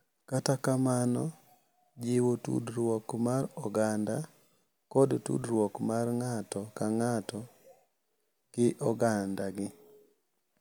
Kata kamano, jiwo tudruok mar oganda kod tudruok mar ng’ato ka ng’ato gi ogandagi.